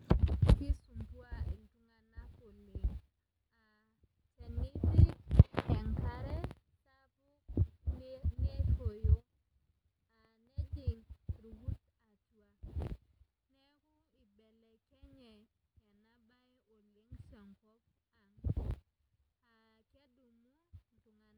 enkare sapuk naa kidim irkut yaani